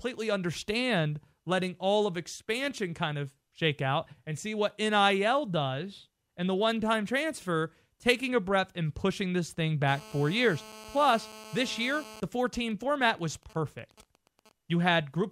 completely understand letting all of expansion kind of shake out and see what NIL does and the one time transfer taking a breath and pushing this thing back four years. Plus, this year, the four team format was perfect. You had group